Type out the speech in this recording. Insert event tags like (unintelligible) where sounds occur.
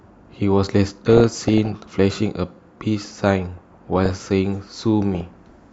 he was (unintelligible) seen flashing A peace sign while saying sue me